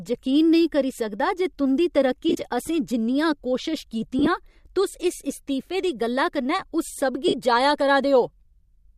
जकीन नेईं करी सकदा जे तुं'दी तरक्की च असें जिन्नियां कोशश कीतियां, तुस इस इस्तीफे दी गल्ला कन्नै उस सब जाया करा दे ओ।